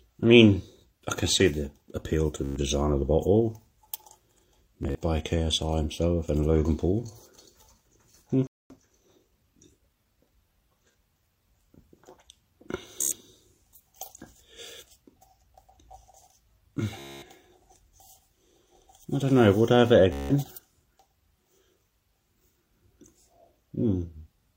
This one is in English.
I mean, I can see the appeal to design of the bottle, made by KSI himself and Logan Paul. Hmm. I don't know, would I have it again? Mm.